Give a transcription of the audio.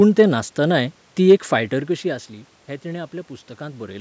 पूण तें नासतनाय, ती एक फायटर कशी आसली, हें तिणें आपल्या पुस्तकांत बरयलां.